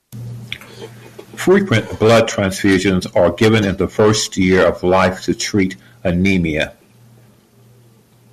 Frequent blood transfusions are given in the first year of life to treat anemia.